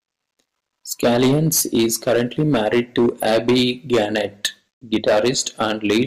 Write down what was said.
Scallions is currently married to Abby Gennet, guitarist and lead